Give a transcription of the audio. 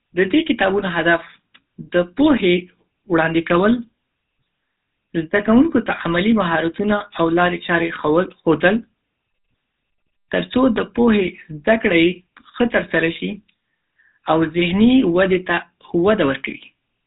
د دې کتابونو هدف د پوهی وړاندې کول، زده کوونکو ته عملي مهارتونه او لارې چارې ښودل، ترڅو د پوهې زده کړه یې ښه ترسره شي او ذهني ودې ته وده ورکوي